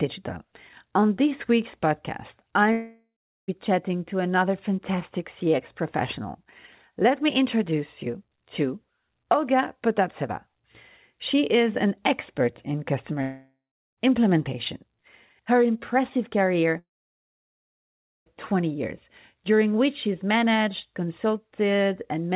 Digital. On this week's podcast, I'm chatting to another fantastic CX professional. Let me introduce you to Olga Potaptseva. She is an expert in customer implementation. Her impressive career 20 years, during which she's managed, consulted, and